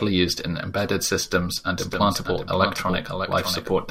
used in embedded systems and implantable, electronic, life-support